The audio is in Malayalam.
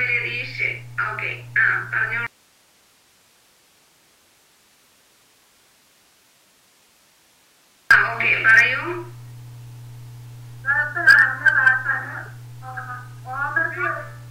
രതീഷ് ഓക്കെ ആ പറഞ്ഞോളൂ ഓക്കെ പറയൂ ഓവർക്ക്